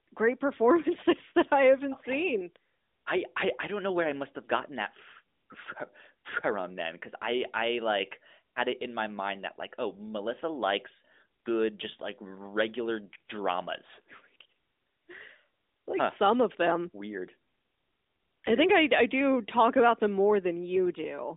great performances that I haven't okay. seen. I, I I don't know where I must have gotten that f- f- from then because I I like had it in my mind that like oh Melissa likes good just like regular dramas, like huh. some of them. Weird. I think I I do talk about them more than you do.